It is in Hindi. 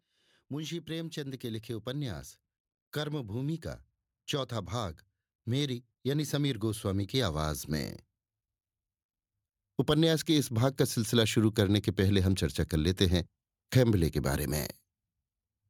मुंशी प्रेमचंद के लिखे उपन्यास कर्मभूमि का चौथा भाग मेरी यानी समीर गोस्वामी की आवाज में उपन्यास के इस भाग का सिलसिला शुरू करने के पहले हम चर्चा कर लेते हैं खैम्बले के बारे में